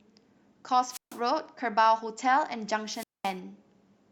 Cosford Road Kerbau Hotel and Junction Ten